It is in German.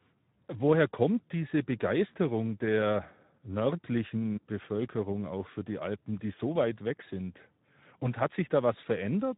Woher kommt diese Begeisterung der nördlichen Bevölkerung auch für die Alpen, die so weit weg sind? Und hat sich da was verändert?